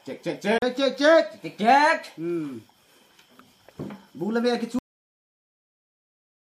Check check check. Check check check. Check check. Hmm. Bula me ke chu